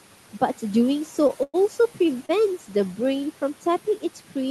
but doing so also prevents the brain from tapping its